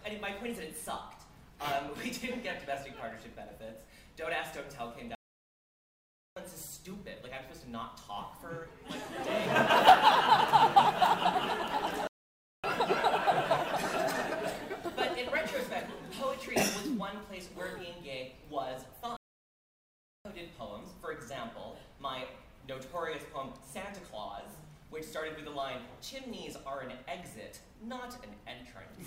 my point is that it sucked. Um, we didn't get domestic partnership benefits. Don't Ask, Don't Tell came down Silence is stupid. Like, I'm supposed to not talk for, like, a day. but in retrospect, poetry was one place where being gay was fun. coded poems. For example, my notorious poem, Santa Claus, which started with the line, chimneys are an exit, not an entrance.